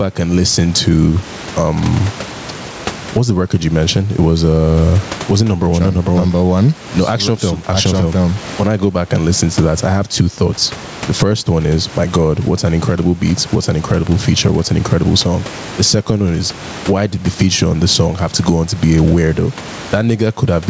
back and listen to um what's the record you mentioned? It was uh was it number one? No, number one. Number one. No action so, film. Action, action film. film. When I go back and listen to that, I have two thoughts. The first one is, my God, what's an incredible beat? What's an incredible feature? What's an incredible song? The second one is, why did the feature on the song have to go on to be a weirdo? That nigga could have